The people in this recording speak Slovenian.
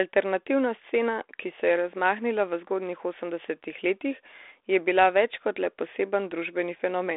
Alternativna scena, ki se je razmahnila v zgodnjih osemdesetih letih, je bila več kot le poseben družbeni fenomen.